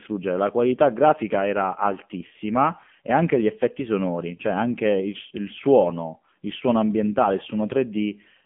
distruggere. La qualità grafica era altissima e anche gli effetti sonori, cioè anche il, il suono, il suono ambientale, il suono 3D